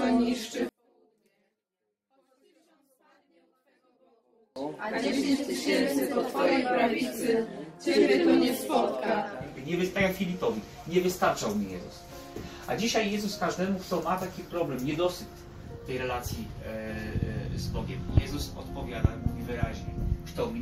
co niszczy w południe choć tysiąc spadnie u Twego boku, a dziesięć tysięcy po Twojej prawicy, Ciebie to nie spotka. Nie wystarcza Filipowi, nie wystarczał mi Jezus. A dzisiaj Jezus każdemu, kto ma taki problem, niedosyt tej relacji e, e z Bogiem, Jezus odpowiada mi wyraźnie. Kto mnie